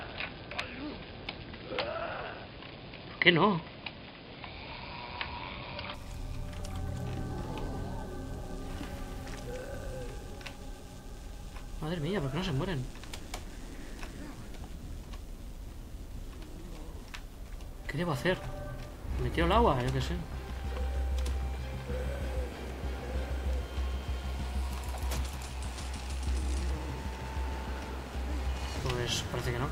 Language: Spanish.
¿Por qué no? Madre mía, ¿por qué no se mueren? ¿Qué debo hacer? ¿Me el agua? Yo qué sé. Pues parece que no.